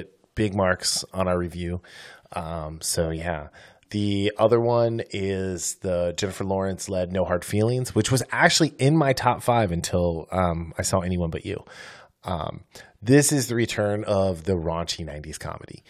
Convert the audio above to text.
it big marks on our review. Um, so, yeah. The other one is the Jennifer Lawrence led No Hard Feelings, which was actually in my top five until um, I saw anyone but you. Um, this is the return of the raunchy 90s comedy.